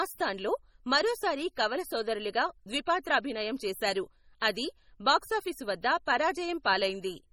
'దాస్తాన్' లో మరోసారి కవల సోదరులుగా ద్విపాత్రాభినయం చేశారు, అది బాక్సాఫీసు వద్ద పరాజయం పాలైంది.